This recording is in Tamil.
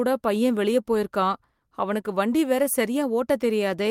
கூட பையன் வெளிய போயிருக்கான், அவனுக்கு வண்டி வேற சரியா ஓட்ட தெரியாதே.